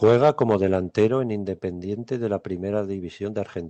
Juega como delantero en Independiente de la Primera División de